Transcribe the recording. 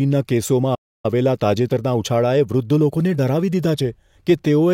કેસોમાં આવેલા તાજેતરના ઉછાળાએ વૃદ્ધ લોકોને ડરાવી દીધા છે કે તેઓએ